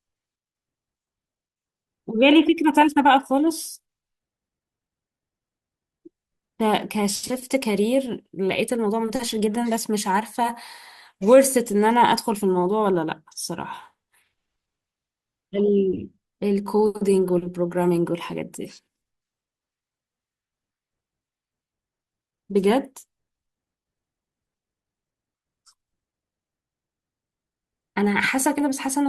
وجالي فكره ثالثه بقى خالص فكشفت كارير لقيت الموضوع منتشر جدا بس مش عارفة ورثة ان انا ادخل في الموضوع ولا لا الصراحة ال... الكودينج والبروجرامينج والحاجات دي بجد انا حاسة كده بس حاسة ان